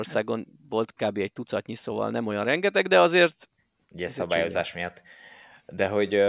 Magyarországon. Volt kb. egy tucatnyi, szóval nem olyan rengeteg, de azért... Ugye szabályozás miatt. De hogy